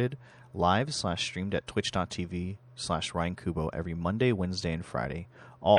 live slash streamed at twitch.tv slash Ryan Kubo every Monday, Wednesday, and Friday. All